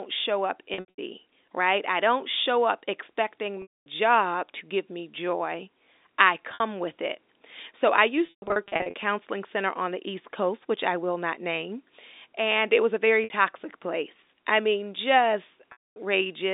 show up empty, right? I don't show up expecting job to give me joy. I come with it. So I used to work at a counseling center on the East Coast, which I will not name. And it was a very toxic place. I mean, just outrageous